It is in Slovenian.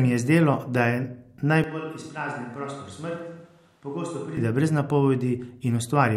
mi je zdelo, da je najbolj izpraznjen prostor smrt, pogosto pride brez napovedi in ustvari